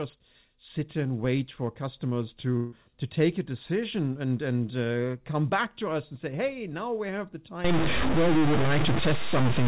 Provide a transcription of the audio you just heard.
just sit and wait for customers to to take a decision and and uh, come back to us and say, "Hey, now we have the time where we would like to test something with